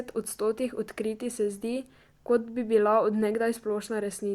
od stotih odkritij se zdi, kot bi bila od nekdaj splošna